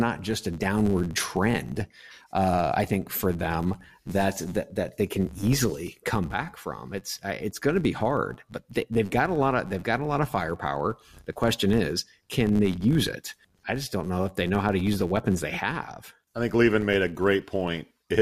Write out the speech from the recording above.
not just a downward trend. Uh, I think for them that, that that they can easily come back from. It's uh, it's going to be hard, but they, they've got a lot of they've got a lot of firepower. The question is, can they use it? I just don't know if they know how to use the weapons they have. I think Lieven made a great point.